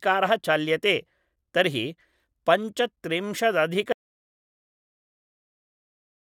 स्वीकारः चाल्यते तर्हि पञ्चत्रिंशदधिकद्विसहस्रं